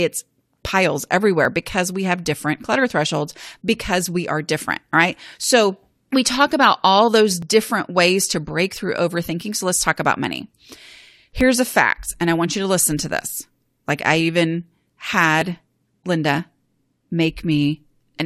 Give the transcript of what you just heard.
it's piles everywhere because we have different clutter thresholds because we are different, right? So we talk about all those different ways to break through overthinking. So let's talk about money. Here's a fact, and I want you to listen to this. Like I even had Linda make me an